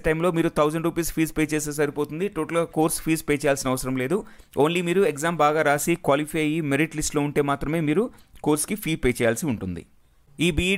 టైంలో మీరు thousand rupees fees pay చేస్తే సరిపోతుంది టోటల్గా కోర్స్ ఫీజ్ పే చేయాల్సిన అవసరం లేదు ఓన్లీ మీరు ఎగ్జామ్ బాగా రాసి క్వాలిఫై అయ్యి మెరిట్ లిస్ట్లో ఉంటే మాత్రమే మీరు కోర్స్కి ఫీ పే చేయాల్సి ఉంటుంది ఈ బీఈడి